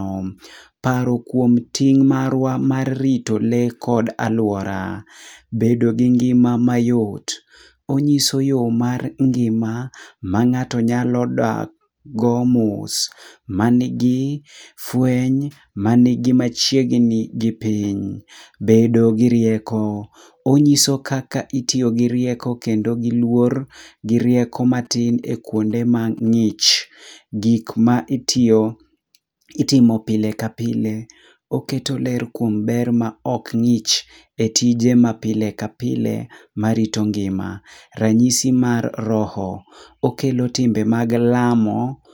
Paro kuom ting marwa mar rito lee kod alwora. Bedo gi ngima mayot. Onyiso yo mar ngima, ma ngáto nyalo dak go mos, manigi fweny, manigi machiegni gi piny. Bedo gi rieko. Onyiso kaka itiyo gi rieko kendo gi luor, gi rieko matin e kuonde ma ngích. Gik ma itiyo, itimo pile ka pile. Oketo ler kuom ber ma ok ngích e tije ma pile ka pile ma rito ngima. Ranyisi mar roho. Okelo timbe mag lamo,